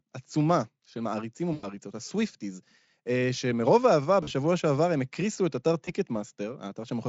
עצומה של מעריצים ומעריצות, הסוויפטיז, אה, שמרוב אהבה בשבוע שעבר הם הקריסו את אתר טיקט מאסטר, האתר שמוכר